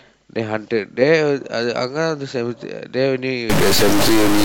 there haunted there அது அங்கே எல்லாம்:athu angkee ellaam there only the cemetery only